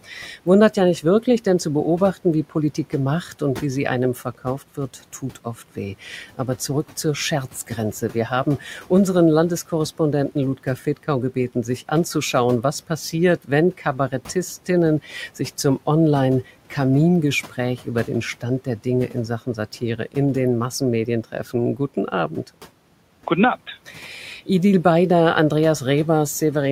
Wundert ja nicht wirklich, denn zu beobachten, wie Politik gemacht und wie sie einem verkauft wird, tut oft weh. Aber zurück zur Scherzgrenze. Wir haben unseren Landeskorrespondenten Ludger Fittkau gebeten, sich anzuschauen, was passiert, wenn Kabarettistinnen sich zum Online-Kamingespräch über den Stand der Dinge in Sachen Satire in den Massenmedien treffen. Guten Abend. Guten Abend. Idil Beider, Andreas Rebers, Severin